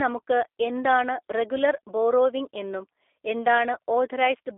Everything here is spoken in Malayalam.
നമുക്ക് എന്താണ് റെഗുലര്‍ ബോറോവിങ്എന്നും എന്താണ് ഓഥറൈസ്ഡ്